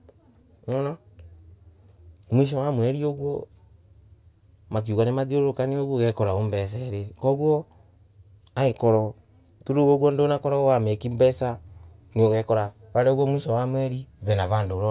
niwona mwiso wa mweri uguo makiuga nimathururukane uguo ugekora ooh mbeca iri koguo angikorwo tariu ugakora ugakora ndunamake mbeca ugekora varia mwiso wa mweri vena vandu